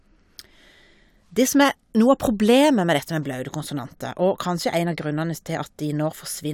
Det som er noe av problemet med dette med blaute konsonanter, og kanskje en av grunnene s til at de nå forsvinner...